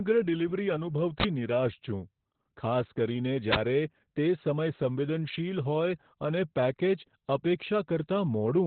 delivery અનુભવથી નિરાશ છું, ખાસ કરીને જ્યારે તે સમય સંવેદનશીલ હોય અને પેકેજ અપેક્ષા કરતાં મોડું